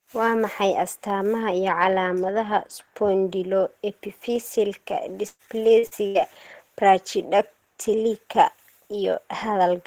Waa maxay astamaha iyo calaamadaha Spondyloepiphysealka dysplasiga brachydactylyka iyo hadal